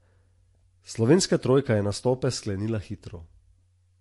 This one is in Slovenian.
Slovenska trojka je nastope sklenila hitro.